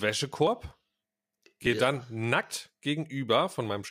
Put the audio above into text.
Wäschekorb, gehe ja. dann nackt gegenüber von meinem